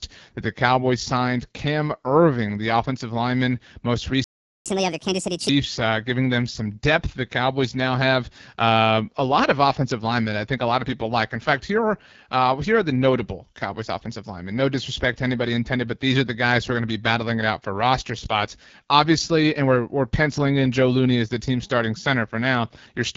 that the Cowboys signed Cam Erving, the offensive lineman, most recently of the Kansas City Chiefs, uh, giving them some depth. The Cowboys now have uh, a lot of offensive linemen. I think a lot of people like. In fact, here are uh, here are the notable Cowboys offensive linemen. No disrespect to anybody intended, but these are the guys who are going to be battling it out for roster spots. Obviously, and we're we're penciling in Joe Looney as the team starting center for now. Your